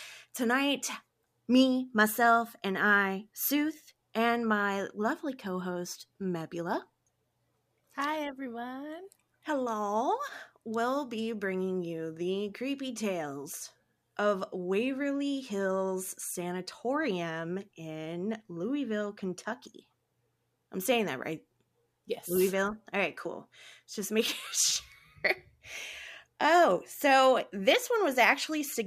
Tonight, me, myself, and I, Sooth, and my lovely co host, Mebula. Hi, everyone. Hello. We'll be bringing you the creepy tales of Waverly Hills Sanatorium in Louisville, Kentucky. I'm saying that right, Yes. Louisville? All right, cool. just make sure. Oh, so this one was actually